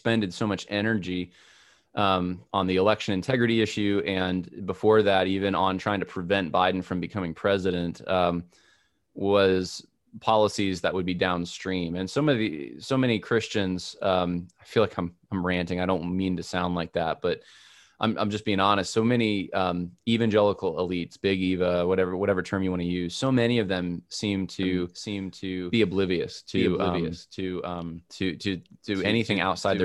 expended so much energy um, on the election integrity issue and before that even on trying to prevent Biden from becoming president um, was policies that would be downstream and some of the so many Christians um, I feel like I'm I'm ranting I don't mean to sound like that but I'm, I'm just being honest. So many um, evangelical elites, Big Eva, whatever whatever term you want to use, so many of them seem to be oblivious to um, to to do anything outside their